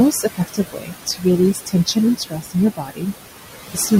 most effective way to release tension and stress in your body is through